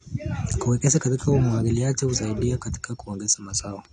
Kuwekeza katika umwagiliaji husaidia katika kuongeza mazao.